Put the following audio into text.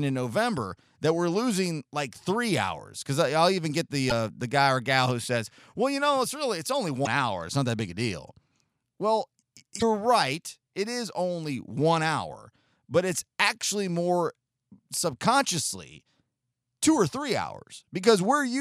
in November, that we're losing like three hours because I'll even get the uh, the guy or gal who says, "Well, you know, it's really it's only one hour. It's not that big a deal." Well, you're right. It is only one hour, but it's actually more subconsciously two or three hours because we're